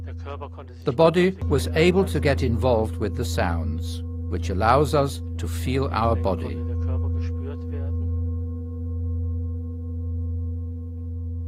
The body was able to get involved with the sounds, which allows us to feel our body.